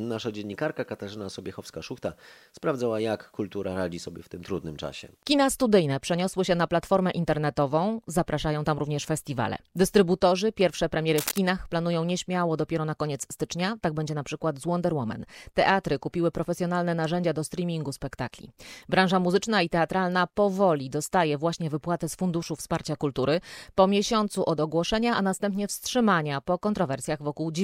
Nasza dziennikarka Katarzyna Sobiechowska-Szuchta sprawdzała, jak kultura radzi sobie w tym trudnym czasie. Kina studyjne przeniosły się na platformę internetową, zapraszają tam również festiwale. Dystrybutorzy pierwsze premiery w kinach planują nieśmiało dopiero na koniec stycznia, tak będzie na przykład z Wonder Woman. Teatry kupiły profesjonalne narzędzia do streamingu spektakli. Branża muzyczna i teatralna powoli dostaje właśnie wypłaty z Funduszu Wsparcia Kultury po miesiącu od ogłoszenia, a następnie wstrzymania po kontrowersjach wokół